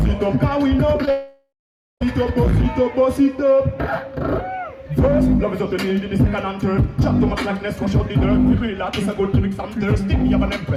pasito, pa' we no play Pasito, pasito, pasito first Love is just the need in the second and third Chat to my likeness, wash out the dirt We real artists are good lyrics, I'm thirsty Me have an impress,